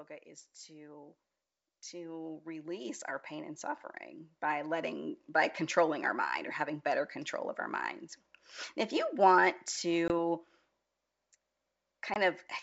yoga is to to release our pain and suffering by letting by controlling our mind or having better control of our minds. If you want to kind of